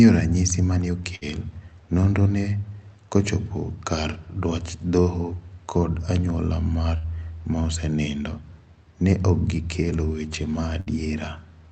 ranyisi mane okel, nonro ne kochopo kare dwach dodho kod anyuola mar maosenindo. Ne okgikelo weche maadiera.